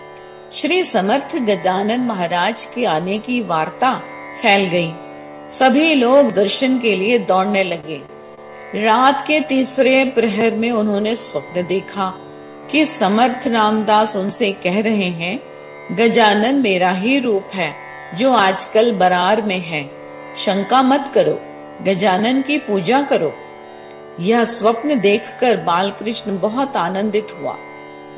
श्री समर्थ गजानन महाराज के आने की वार्ता फैल गई सभी लोग दर्शन के लिए दौड़ने लगे रात के तीसरे प्रहर में उन्होंने स्वप्न देखा कि समर्थ रामदास उनसे कह रहे हैं गजानन मेरा ही रूप है जो आजकल बरार में है शंका मत करो गजानन की पूजा करो यह स्वप्न देखकर बालकृष्ण बहुत आनंदित हुआ